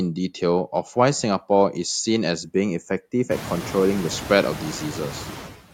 in detail of why Singapore is seen as being effective at controlling the spread of diseases